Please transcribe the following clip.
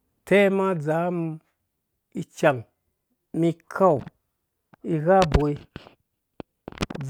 utɛ mum adzaa icang mi kai gha uboi